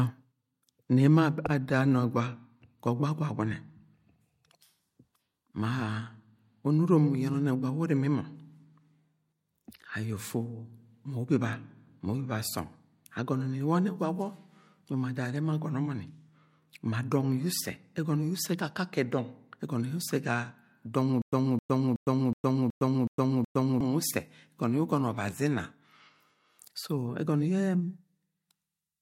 na emo ga ọgbọ Agwagune ma onurom uyẹnẹ ọnegwa wu urimi mọ ayẹ ufu mu ubiba, mu ubiba asọm agọnọ ni wo ọnegwa gwọ emo ma adod arẹ emo agọnọ mọ níma dọnv yẹ ussẹ ẹgọnọ yẹ ussẹ ga akakẹ dọng ẹgọnọ ussẹ ga dọng nwẹ ussẹ ẹgọnọwu ugọnọ ọbazi ina, so ẹgọnọ yẹ